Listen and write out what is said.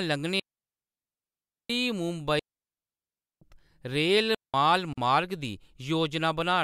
लंघने दिल्ली-मुंबई रेल-माल मार्ग दी योजना बना